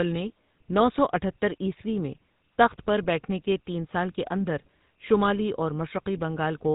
نے نو سو اتھتر عیسوی میں تخت پر بیٹھنے کے تین سال کے اندر شمالی اور مشرقی بنگال کو